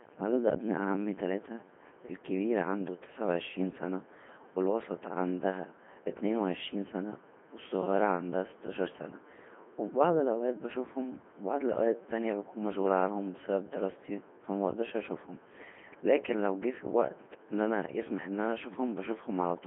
عدد ابناء عمى تلاته الكبير عنده تسعه وعشرين سنه و الوسط عندها اتنين وعشرين سنه و الصغيره عندها ستاشر سنه و فى بعض الاوقات بشوفهم و بعض الاوقات التانيه بكون مشغول عنهم بسبب دراستى فا مبقدرش اشوفهم لكن لو جه فوقت ان انا يسمح ان انا اشوفهم بشوفهم علطول